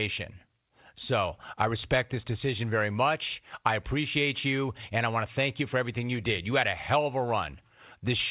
Nation. So I respect this decision very much. I appreciate you, and I want to thank you for everything you did. You had a hell of a run. The